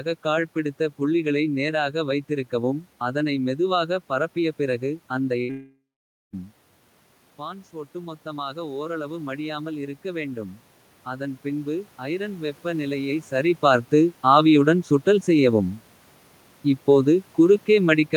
காழ்ப்பிடுத்த. புள்ளிகளை நேராக வைத்திருக்கவும் அதனை மெதுவாக. பரப்பிய பிறகு அந்த பான்ட்ஸ் ஒட்டுமொத்தமாக ஓரளவு மடியாமல் இருக்க வேண்டும். அதன் பின்பு ஐரன் வெப்ப நிலையை சரி பார்த்து. ஆவியுடன் சுட்டல் செய்யவும் இப்போது. குறுக்கே மடிக்கப்பட்ட